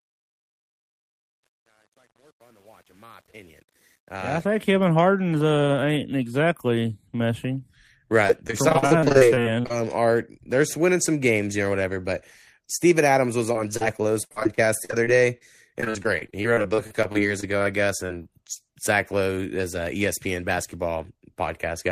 leading the team, and you got these young guys. It's like more fun to watch, in my opinion. Uh, yeah, I uh, think Kevin Harden's uh, ain't exactly meshing. Right. They're From solid play. Um, are they're winning some games, you know, whatever. But Steven Adams was on Zach Lowe's podcast the other day, and it was great. He wrote a book a couple years ago, I guess, and Zach Lowe is a ESPN basketball podcast guy.